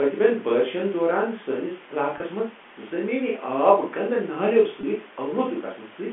پتِمین بٲرِشن دوران سٲنس علاقس منٛز زمینی آب گندٕ نالیو سۭتۍ آلودٕ گژھنہٕ سٕتۍ